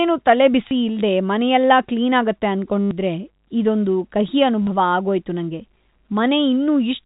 ಏನೂ ತಲೆಬಿಸಿ ಇಲ್ದೇ ಮನೆಯೆಲ್ಲ ಕ್ಲೀನಾಗತ್ತೆ ಅನ್ಕೊಂಡಿದ್ರೆ ಇದೊಂದ್‌ ಕಹಿ ಅನುಭವ ಆಗೋಯ್ತು ನಂಗೆ.. ಮನೆ ಇನ್ನೂ ಇಷ್ಟ್‌